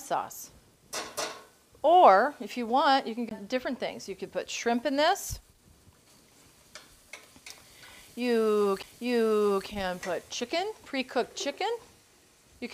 sauce. Or, if you want, you can add different things. You could put shrimp in this. You can put chicken, pre-cooked chicken. You